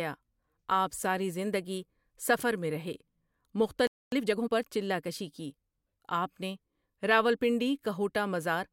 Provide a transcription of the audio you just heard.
گیا آپؒ ساری زندگی سفرمیں رہے مختلف جگہوں پر چلہ کشی کی آپؒ نے راولپنڈی ،کہوٹہ مزار